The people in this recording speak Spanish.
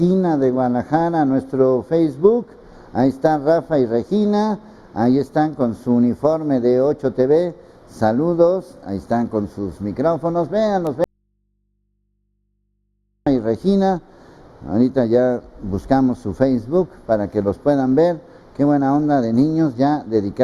Regina de Guadalajara, nuestro Facebook. Ahí están Rafa y Regina, ahí están con su uniforme de 8TV. Saludos, ahí están con sus micrófonos. Véanlos, y Regina. Ahorita ya buscamos su Facebook para que los puedan ver. Qué buena onda de niños ya dedicados